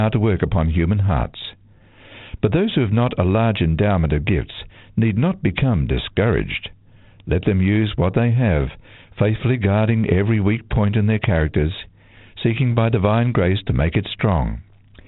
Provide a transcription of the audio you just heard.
to work upon human hearts. But those who have not a large endowment of gifts need not become discouraged. Let them use what they have, faithfully guarding every weak point in their characters, seeking by divine grace to make it strong.